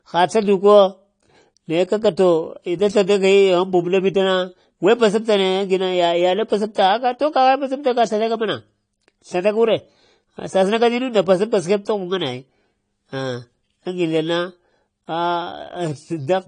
ha sladuke wo naye kaka to inna slda gayi aghŋ bub ɗabita na way pəsabta ne? Agina ya-yaɗe pəsabta akaka to kəgha pəsabta kəm srədaka mana slədaku re səsəna tinunda pəsabka skweb tə ghub ŋgane ai, ah agi ndeɗna ah da